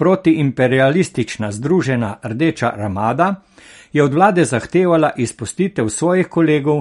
protiimperialistična Združena Rdeča armada je od vlade zahtevala izpustitev svojih kolegov